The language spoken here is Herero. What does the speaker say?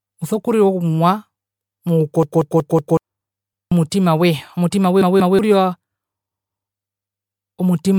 usokurira omuwa moukoto, momutima woye. Omutima woye usokurira omutima